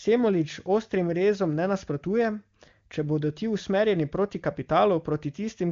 Semolič ostrim rezom ne nasprotuje, če bodo ti usmerjeni proti kapitalu, proti tistim,